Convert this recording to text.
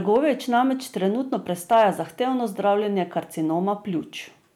Dragojević namreč trenutno prestaja zahtevno zdravljenje karcinoma pljuč.